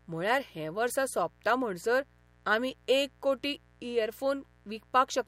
म्हळ्यार हें वर्स सोंपता म्हणसर आमी एक कोटी इयरफोन विकपाक